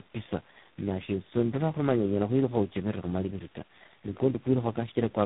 kapisa. Na shindola khuli unyala khuilukha uchivire maliviri ta. ni kundu khwilikhakaa shichira